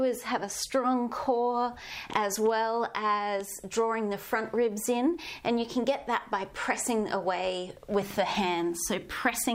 is have a strong core as well as drawing the front ribs in and you can get that by pressing away with the hands. So pressing